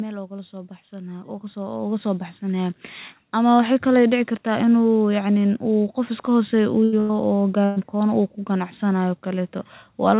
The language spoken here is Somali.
Mel ogala soo baxsanaayo ama waxay kale oy dhici kartaa inu yacni u qof iska hooseyo uyaho oo gari mkona uu ku ganacsanaayo okaleto oo